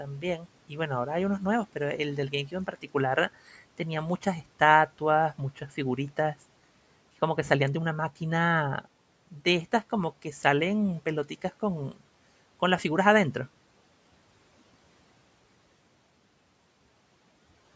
también. Y bueno, ahora hay unos nuevos, pero el del GameCube en particular tenía muchas estatuas, muchas figuritas, que como que salían de una máquina de estas como que salen peloticas con, con las figuras adentro.